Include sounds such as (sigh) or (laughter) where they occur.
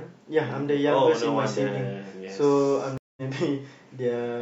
ya I'm the youngest in my sibling so I'm maybe (laughs) their